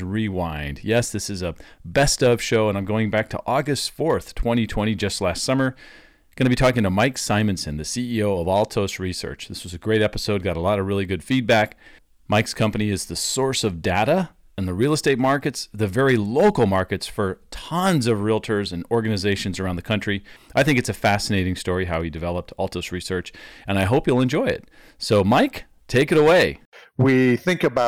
Rewind. Yes, this is a best of show, and I'm going back to August 4th, 2020, just last summer. Going to be talking to Mike Simonsen, the CEO of Altos Research. This was a great episode, got a lot of really good feedback. Mike's company is the source of data in the real estate markets, the very local markets for tons of realtors and organizations around the country. I think it's a fascinating story how he developed Altos Research, and I hope you'll enjoy it. So, Mike, take it away we think about